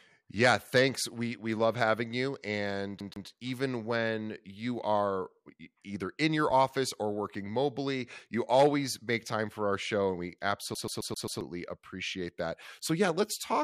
Yeah, thanks. We we love having you and even when you are either in your office or working mobilely, you always make time for our show and we absolutely appreciate that. So yeah, let's talk